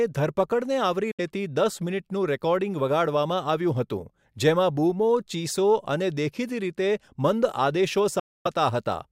ધરપકડને આવરી લેતી દસ મિનિટનું રેકોર્ડિંગ વગાડવામાં આવ્યું હતું જેમાં બૂમો, ચીસો અને દેખીતી રીતે મંદ આદેશો સંભળાતા હતા.